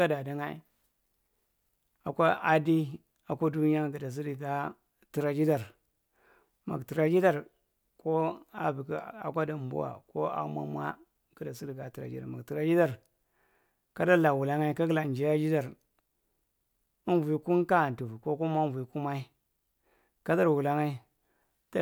dadan’ngae akwa adi akwo dunya guda sudi gaa traaji dar mug’traji dark o avigi akwa dambuwako amo’mwa kugta sudi ga traaji dar muk traji dar kadar la wula’ngae kug’laa jaajidar uvwi kum kaa tufu ko kuma uvivi kum kadar la wula’ngae dar